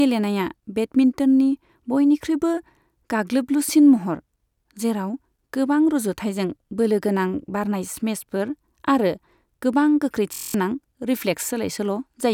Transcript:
गेलेनाया बेडमिन्टननि बयनिख्रुयबो गाग्लोबलुसिन महर, जेराव गोबां रुजुथायजों बोलोगोनां बारनाय स्मेशफोर आरो गोबां गोख्रैथिगोनां रिफ्लेक्स सोलायसोल' जायो।